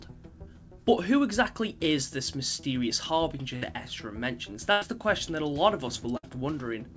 But who exactly is this mysterious Harbinger that Escharum mentions? That's the question that a lot of us were left wondering.